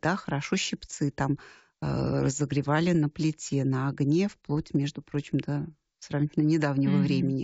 да, хорошо щипцы там э, разогревали на плите, на огне, вплоть, между прочим, до сравнительно недавнего mm-hmm. времени,